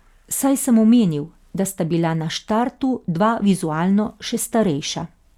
Saj sem omenil, da sta bila na štartu dva vizualno še starejša.